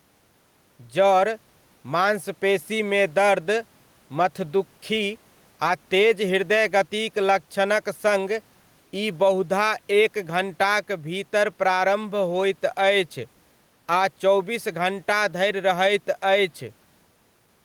जर, मांसपेशीमे दर्द, मथदुक्खी आ तेज हृदयगतिक लक्षणक सङ्ग ई बहुधा एक घण्टाक भीतर प्रारम्भ होइत अछि आ चौबीस घण्टा धरि रहैत अछि।